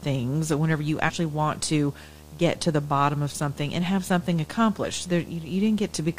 things whenever you actually want to get to the bottom of something and have something accomplished. There, you, you didn't get to